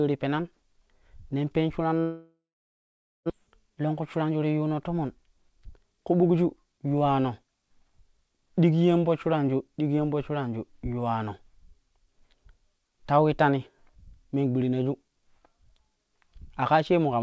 shaari penan, nen pen shuranno, longku shuranju ti yuno tumon ku bukju yuwamo ɗikyan po shuranju, ɗikyau po shuranju yuwano ta ulittani men gbidina a kaa sheemu kama